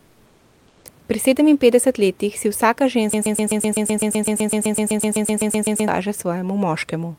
Pri sedeminpetdesetih letih si vsaka ženska pokaže svojemu moškemu.